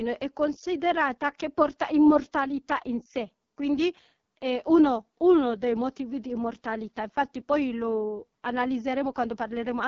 è considerata che porta immortalità in sé. Quindi è uno, uno dei motivi di immortalità. Infatti poi lo analizzeremo quando parleremo